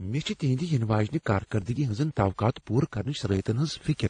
مےٚ چھ تِہندِ ینہٕ واجنِہ کارکردگی ہٕنزن توقعات پورٕ کرنٕچن صلاحیتن ہٕنز فکر